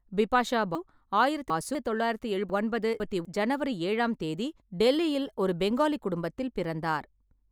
பிபாஷா பாசு, ஆயிரத்து தொள்ளாயிரத்து எழுபத்தி ஒன்பது ஜனவரி ஏழாம் தேதிடெல்லியில் ஒரு பெங்காலி குடும்பத்தில் பிறந்தார்.